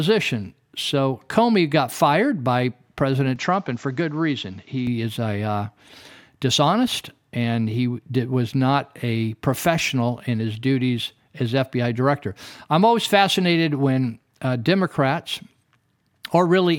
deposition. So Comey got fired by President Trump, and for good reason. He is a uh, dishonest, and he did, was not a professional in his duties as FBI director. I'm always fascinated when uh, Democrats, or really